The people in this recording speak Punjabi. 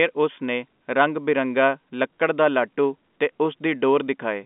ਉਸ ਨੇ ਰੰਗ-ਬਿਰੰਗਾ ਲੱਕੜ ਦਾ ਲਾਟੂ ਤੇ ਉਸ ਦੀ ਡੋਰ ਦਿਖਾਏ.